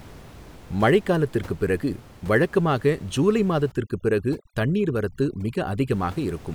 மழைக் காலத்திற்குப் பிறகு, வழக்கமாக ஜூலை மாதத்திற்குப் பிறகு தண்ணீர் வரத்து மிக அதிகமாக இருக்கும்.